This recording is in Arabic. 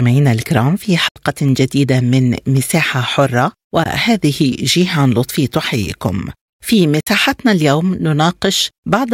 مستمعينا الكرام في حلقه جديده من مساحه حره وهذه جيهان لطفي تحييكم. في مساحتنا اليوم نناقش بعد